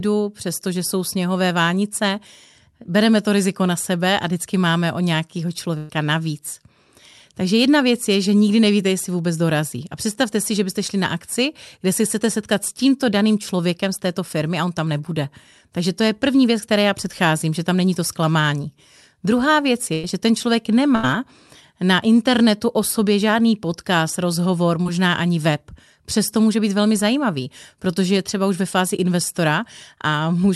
covidu, přestože jsou sněhové vánice, bereme to riziko na sebe a vždycky máme o nějakého člověka navíc. Takže jedna věc je, že nikdy nevíte, jestli vůbec dorazí. A představte si, že byste šli na akci, kde si chcete setkat s tímto daným člověkem z této firmy a on tam nebude. Takže to je první věc, které já předcházím, že tam není to zklamání. Druhá věc je, že ten člověk nemá na internetu o sobě žádný podcast, rozhovor, možná ani web přesto může být velmi zajímavý, protože je třeba už ve fázi investora a může